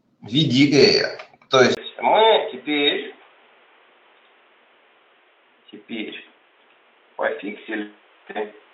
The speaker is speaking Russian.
VDA то есть мы теперь, теперь пофиксили